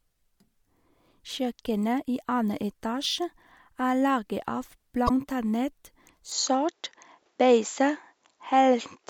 Kjøkkenet i annen etasje er laget av blant annet sort, beiset heltre